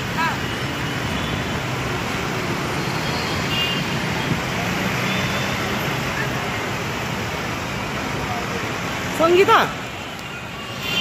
Sangita